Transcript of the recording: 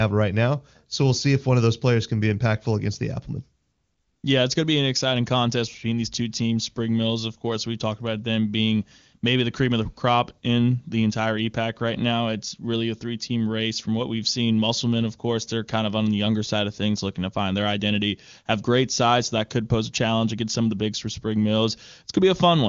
have right now. So we'll see if one of those players can be impactful against the Applemen. Yeah, it's going to be an exciting contest between these two teams. Spring Mills, of course, we talked about them being maybe the cream of the crop in the entire EPAC right now. It's really a three team race. From what we've seen, Musselman, of course, they're kind of on the younger side of things, looking to find their identity, have great size. So that could pose a challenge against some of the bigs for Spring Mills. It's going to be a fun one,